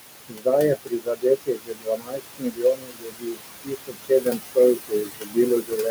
Zdaj je prizadetih že dvanajst milijonov ljudi, tisoč sedemsto jih je izgubilo